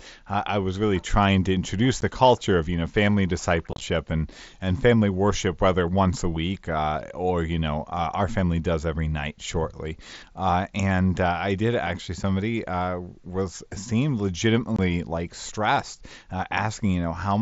uh, I was really trying to introduce the culture of you know family discipleship and and family worship, whether once a week uh, or you know uh, our family does every night shortly. Uh, and I did actually somebody was seemed legitimately like stressed, asking you know how am